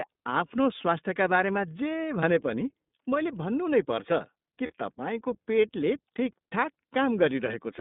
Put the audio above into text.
आफ्नो स्वास्थ्यका बारेमा जे भने पनि मैले भन्नु नै पर्छ कि तपाईँको पेटले ठिकठाक काम गरिरहेको